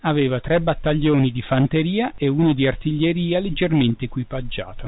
aveva tre battaglioni di fanteria e uno di artiglieria leggermente equipaggiato.